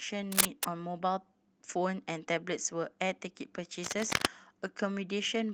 made on mobile phone and tablets were air ticket purchases accommodation